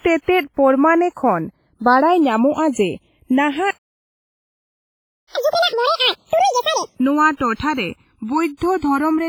ᱛᱮᱛᱮᱫ ᱯᱚᱨᱢᱟᱱ ᱠᱷᱚᱱ ᱵᱟᱰᱟᱭ ᱧᱟᱢᱚᱜᱼᱟ ᱡᱮ ᱱᱟᱦᱟᱜ ᱡᱩᱜᱽ ᱨᱮᱱᱟᱜ ᱢᱚᱲᱮ ᱟᱨ ᱛᱩᱨᱩᱭ ᱜᱮᱥᱟᱭ ᱨᱮ ᱱᱚᱣᱟ ᱴᱚᱴᱷᱟ ᱨᱮ ᱵᱳᱣᱫᱷᱚ ᱫᱷᱚᱨᱚᱢ